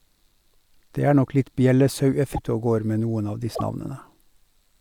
Det er nok litt bjellesaueffekt ute og går med noen av disse navnene.